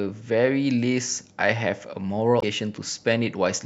very least I have a moral obligation to spend it wisely